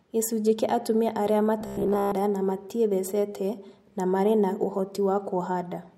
Gĩcunjĩ kĩa atumia arĩa matarĩ na nda na matiĩthecete na marĩ na uhoti wa kuoha nda